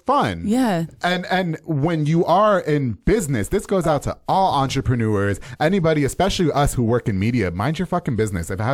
fun. Yeah. And and when you are in business, this goes out to all entrepreneurs, anybody, especially us who work in media, mind your fucking business. If it has